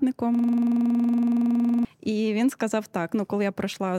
порадником І він сказав так: ну, коли я пройшла